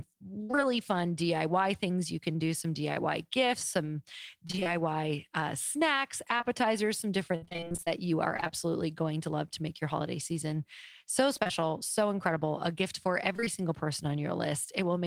really fun DIY things. You can do some DIY gifts, some DIY uh, snacks, appetizers, some different things that you are absolutely going to love to make your holiday season so special, so incredible. A gift for every single person on your list. It will make